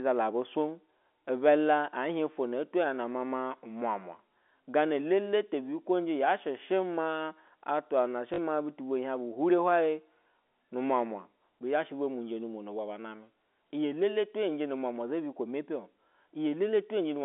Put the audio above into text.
zahi aba bu ibe la chie ofwo na etweyi nama ma umnamna, gana elele ta biyukwoje yahse maa atwa na she maa butu bulayi hie bhure hwaye nu muamu bi zha shi be mnji muamua bwa ba name, iyi elele etweyi nje nu